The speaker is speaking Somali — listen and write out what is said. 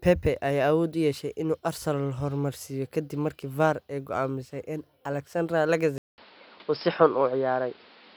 Pepe ayaa awood u yeeshay inuu Arsenal hormariso kadib markii VAR ay go'aamisay in Alexandre Lacazette uu si xun u ciyaaray.